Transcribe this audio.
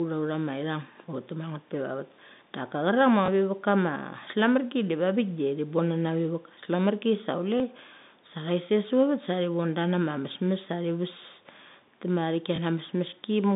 ut aucha ithang ma ut thi tek ma nget pe va vet. Daka cherang ma neve va kama slamarki de veng bek thi bonana ve vet slamarki saule sa ngia thet save sa va vet sa thi vongda nama mesmes sa thi ves tima chi kina na mesmeski